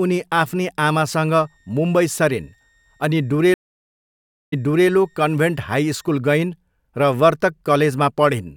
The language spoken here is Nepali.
उनी आफ्नी आमासँग मुम्बई सरिन् अनि डुरेलो कन्भेन्ट हाई स्कुल गइन् र वर्तक कलेजमा पढिन्।